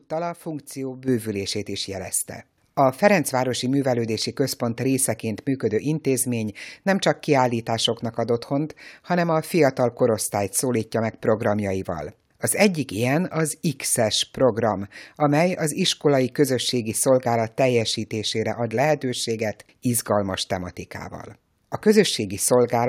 a funkció bővülését is jelezte. A Ferencvárosi Művelődési Központ részeként működő intézmény nem csak kiállításoknak ad otthont, hanem a fiatal korosztályt szólítja meg programjaival. Az egyik ilyen az X-es program, amely az iskolai közösségi szolgálat teljesítésére ad lehetőséget izgalmas tematikával. A közösségi szolgálat